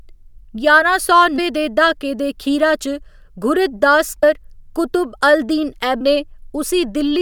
ञारां सौ दे द्हाके दे खीरा च, घुरिद दास कमांडर कुतुब अल दीन ऐबक ने उसी दिल्ली